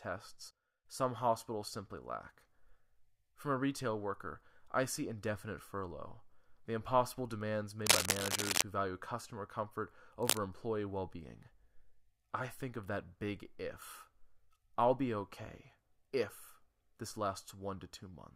tests some hospitals simply lack. From a retail worker, I see indefinite furlough, the impossible demands made by managers who value customer comfort over employee well being. I think of that big if. I'll be okay if this lasts one to two months.